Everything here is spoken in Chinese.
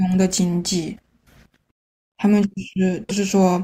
佣的经济。他们就是是说，